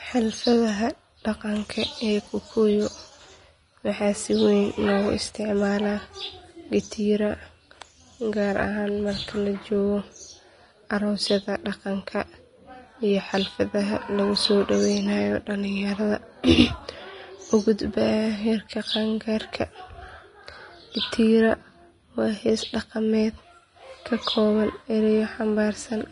Xafladaha dhaqanka ee kikuyu waxaa si weyn loogu isticmaalaa gitiira gaar ahaan marka la joogo aroosyada dhaqanka iyo xafladaha lagu soo dhaweynayo dhalinyarada u gudbaya heerka qaangaarka gitiira waa hees dhaqameed ka kooban erayo xambaarsan